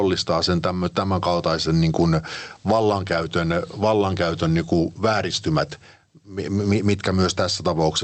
mahdollistaa sen tämän, tämän kaltaisen niin kuin vallankäytön, vallankäytön niin kuin vääristymät, mitkä myös tässä tapauksessa